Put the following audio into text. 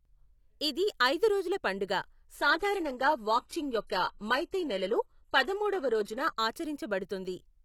ఇది ఐదు రోజుల పండుగ, సాధారణంగా వాక్చింగ్ యొక్క మైతై నెలలో పదమూడవ రోజున ఆచరించబడుతుంది.